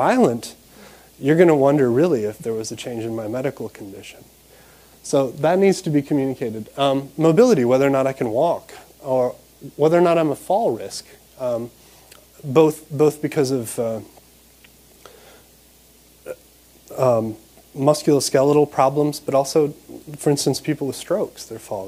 violent, you're going to wonder really if there was a change in my medical condition. So that needs to be communicated. Um, mobility, whether or not I can walk, or whether or not I'm a fall risk, um, both, both because of uh, uh um, musculoskeletal problems, but also, for instance, people with strokes, they're fall